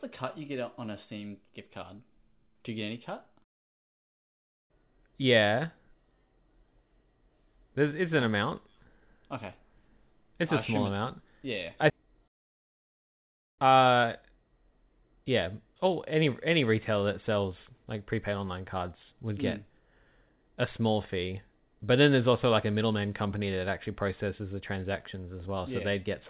the cut you get on a Steam gift card? Do you get any cut? Yeah. There's it's an amount. Okay. It's a I small amount. yeah. I Uh, yeah, oh, any any retailer that sells like prepaid online cards would get mm. a small fee. But then there's also like a middleman company that actually processes the transactions as well, so yeah. they'd get